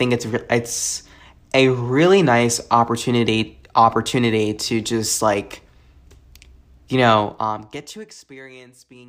think it's re- it's a really nice opportunity opportunity to just like you know um, get to experience being